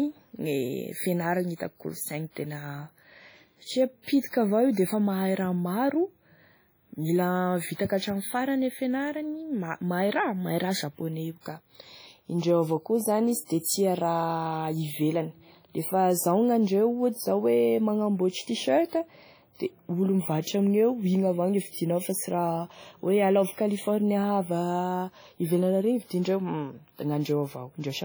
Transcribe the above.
gne fianaragny e hitako kolosaigny tena satria pitiky avao io defa mahay raha maro, mila vitak'atramy e farane fianaragny, mahay raha, mahay raha japonais io ka indreo avao koa zany sy de tia raha ivelany, efa zao gn'andreo ohatry zao hoe magnamboatry Tee-shirt da olo mivarotry amigneo e igny avao e vidianao fa sy raha hoe I love California avy a ivelany ary e vidindreo, hum da gnandreo avao, indreo samy